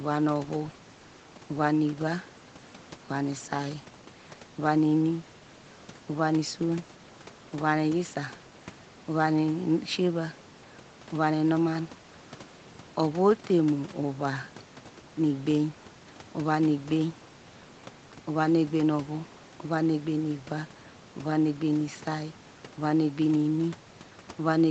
uva nu ovu, uva nu ivi, uva nu sāy, uva nu ini, uva nu suwon, uua nu yisa uva nu siyevá, uva nu inuman, ovu ote mu uva nu eqbany nu ovu, ova nu eqbany nu ivi, uva nu eqbany nu sāy uua nu eqbany nu ini uva nu